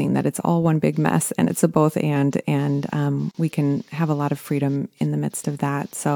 that it's all one big mess and it's a both and, and um, we can have a lot of freedom in the midst of that. So,